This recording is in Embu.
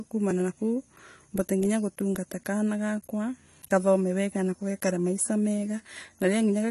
kuuma na kuu mvote nginya gutungata kana gakwa kathome wega na anako gekare maisa mega. Nariria nginya